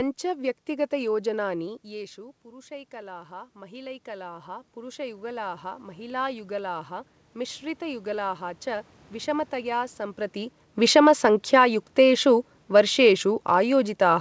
पञ्च व्यक्तिगतायोजनानि, येषु पुरुषैकलाः, महिलैकलाः, पुरुषयुगलाः, महिलायुगलाः, मिश्रितयुगलाः च विषमतया सम्प्रति विषमसंख्यायुक्तेषु वर्षेषु आयोजिताः